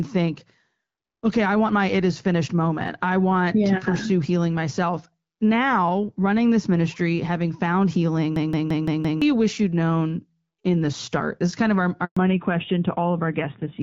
think, okay, I want my it is finished moment. I want yeah. to pursue healing myself. Now, running this ministry, having found healing, you wish you'd known in the start? This is kind of our, our money question to all of our guests this